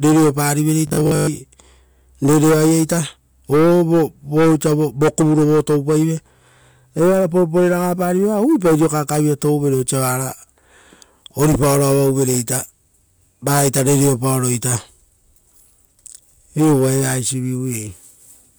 rivere voari rereoa, vosa vokuvuro voari toupaive karova ari evara poreporeragapari-vere. Uvuipai riro kaekae vira touvere vosa vara oripaoro avauvereita. Varaita rereopaoro. Eisi vi raga.